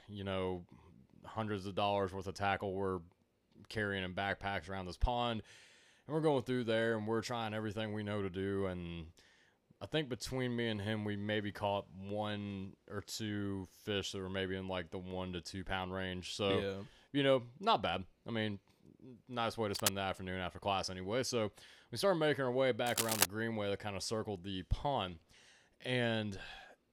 You know, hundreds of dollars worth of tackle we're carrying in backpacks around this pond. And we're going through there and we're trying everything we know to do. And I think between me and him, we maybe caught one or two fish that were maybe in like the one to two pound range. So, yeah. you know, not bad. I mean, nice way to spend the afternoon after class anyway. So we started making our way back around the greenway that kind of circled the pond. And